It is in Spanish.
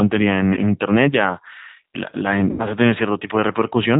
tontería en, en internet, ya la- la gen- vas a tener cierto tipo de repercusión,